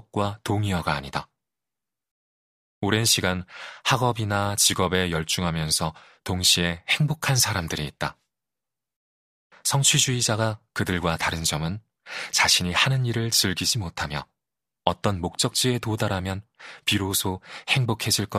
것과 동의어가 아니다. 오랜 시간 학업이나 직업에 열중하면서 동시에 행복한 사람들이 있다. 성취주의자가 그들과 다른 점은 자신이 하는 일을 즐기지 못하며 어떤 목적지에 도달하면 비로소 행복해질